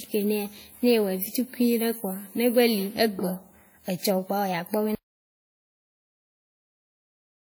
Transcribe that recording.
nɛa ne ewɔɛ vi tsukui ɖe kpɔa ne egbe lo li egbe, etsɔ kpɔa eya kpɔ be